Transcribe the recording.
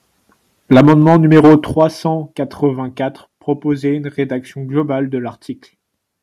L’amendement numéro trois cent quatre-vingt-quatre proposait une rédaction globale de l’article.